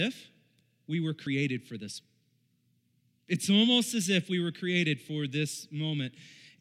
if we were created for this. It's almost as if we were created for this moment.